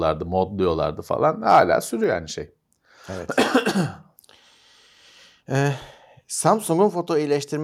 modluyorlardı falan. Hala sürüyor yani şey. Evet. Ee, Samsung'un foto iyileştirme